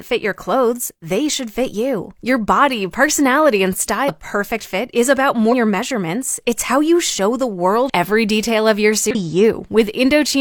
fit your clothes, they should fit you, your body, personality, and style. perfect fit is about more your measurements, it's how you show the world every detail of your suit you with Indochino's